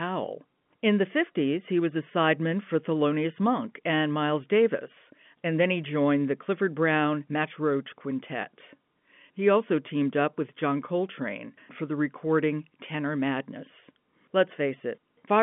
Powell. In the 50s, he was a sideman for Thelonious Monk and Miles Davis, and then he joined the Clifford Brown Max Roach Quintet. He also teamed up with John Coltrane for the recording Tenor Madness. Let's face it, if I